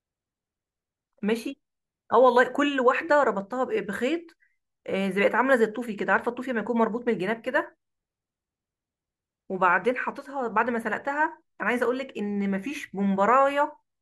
ماشي اه والله كل واحدة ربطتها ب- بخيط آه، زي بقت عاملة زي الطوفي كده عارفة الطوفي لما يكون مربوط من الجناب كده وبعدين حطيتها بعد ما سلقتها انا عايزه اقول لك ان مفيش بمبرايه